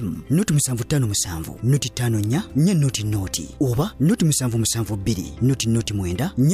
noti 757 noti nya nya noti noti oba noti 772 noti noti 9 nye